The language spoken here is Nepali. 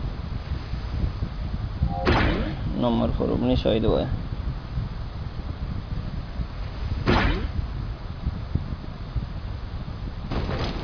नम्बर फोर पनि सही भयो